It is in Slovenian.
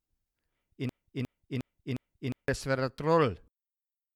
In resveratrol.